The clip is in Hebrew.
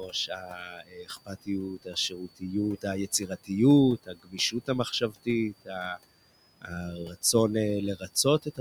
האכפתיות, השירותיות, היצירתיות, הגמישות המחשבתית, הרצון אה, לרצות את